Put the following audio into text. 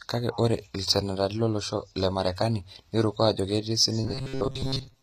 Kake ore ilsenetani lolosho le marekani neiruko ajo ketii sininye ilo kingi.